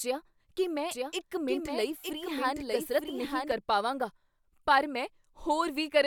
ਕੀ ਮੈਂ ਇੱਕ ਮਿੰਟ ਲਈ ਫ੍ਰੀ ਹੈਂਡ ਕਸਰਤ ਨਹੀਂ ਕਰ ਪਾਵਾਂਗਾ, ਪਰ ਮੈਂ ਹੋਰ ਵੀ ਕਰਨ